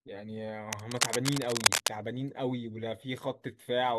يعني هم تعبانين قوي تعبانين قوي ولا في خط دفاع